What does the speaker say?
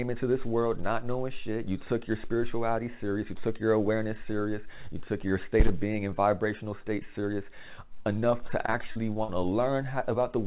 into this world not knowing shit you took your spirituality serious you took your awareness serious you took your state of being and vibrational state serious enough to actually want to learn how, about the